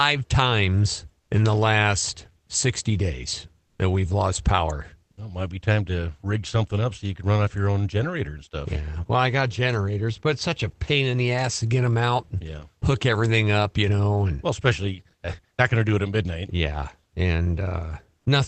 times in the last 60 days that we've lost power. Well, it might be time to rig something up so you can run off your own generator and stuff. Yeah. Well, I got generators, but it's such a pain in the ass to get them out. Yeah. Hook everything up, you know, and well, especially eh, not going to do it at midnight. Yeah. And uh, nothing